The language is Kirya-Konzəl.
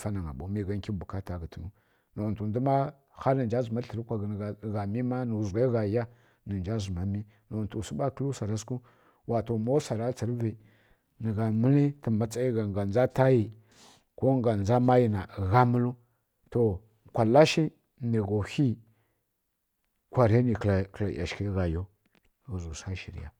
fa nanga ɓo tunda ghi nƙi bukata gjhǝtǝnu nontǝ ndwu ma tǝmi tlǝri kwa ghǝnǝgha wzǝghai gha ya nja zǝma mi nontu wsi ɓa kǝlǝ wsara sǝkghiu wato ma wsara tsǝrǝvi nǝgha mǝli matsayi gha ngab ndza tayi ko nga ndza mayi na gha mǝlu to nkwalashǝ nai gha whui kǝla raini kǝla ˈyashǝghai gha yau ghǝzǝ wsa shirǝ ya